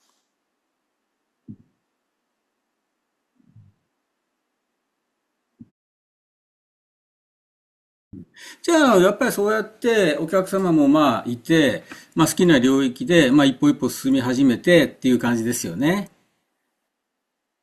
じゃあ、やっぱりそうやってお客様もまあいて、まあ好きな領域で、まあ一歩一歩進み始めてっていう感じですよね。